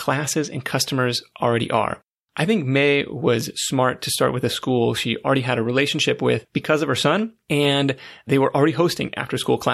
classes and customers already are. I think May was smart to start with a school she already had a relationship with because of her son, and they were already hosting after school